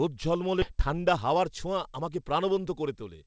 রোদ ঝলমলে ঠাণ্ডা হাওয়ার ছোঁয়া আমাকে প্রাণবন্ত করে তোলে।